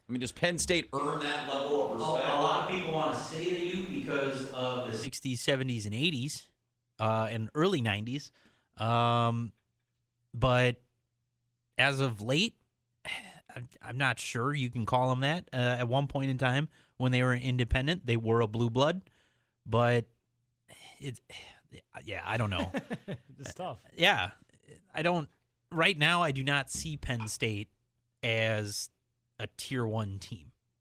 I mean, does Penn State earn that level of respect? A, a lot of people want to say they do because of the '60s, '70s, and '80s, uh, and early '90s. Um, but as of late, I'm not sure you can call them that. Uh, at one point in time, when they were independent, they were a blue blood, but it's yeah, I don't know. it's uh, tough. yeah, I don't. Right now, I do not see Penn State as a tier one team.